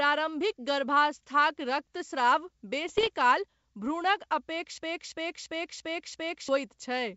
प्रारम्भिक गर्भावस्थाक रक्तस्राव बेसीकाल भ्रूणक अपेक्षा होइत छै।